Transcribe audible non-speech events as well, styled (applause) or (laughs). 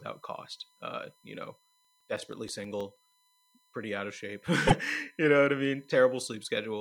without cost uh, you know desperately single pretty out of shape. (laughs) you know what I mean? Terrible sleep schedule,